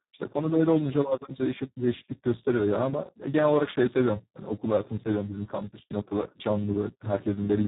İşte konu böyle olunca bazen değişip değişiklik gösteriyor ya ama ya genel olarak şeyi seviyorum. Hani okul hayatını seviyorum. Bizim kampüs bir noktada canlı böyle. Herkesin belli